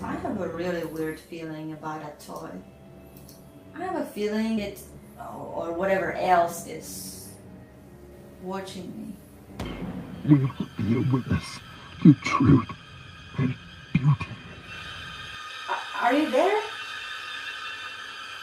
I have a really weird feeling about that toy. I have a feeling it, or whatever else, is watching me. Will be a witness to truth and beauty. Are you there?